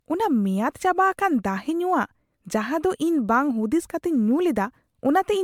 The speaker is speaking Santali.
ᱚᱱᱟ ᱢᱮᱭᱟᱫ ᱪᱟᱵᱟ ᱟᱠᱟᱱ ᱫᱟᱦᱮ ᱧᱩᱣᱟᱜ ᱡᱟᱦᱟᱸᱫᱚ ᱤᱧ ᱵᱟᱝ ᱦᱩᱫᱤᱥ ᱠᱟᱛᱤᱧ ᱧᱩ ᱞᱮᱫᱟ ᱚᱱᱟᱛᱮ